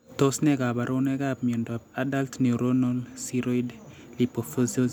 Tos ne kaborunoikap miondop Adult neuronal ceroid lipofuscinosis